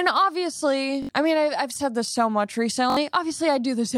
And obviously, I mean, I, have said this so much recently. Obviously, I do the same